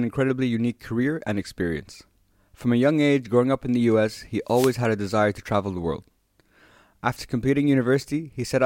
incredibly unique career and experience. From a young age, growing up in the US, he always had a desire to travel the world. After completing university, he set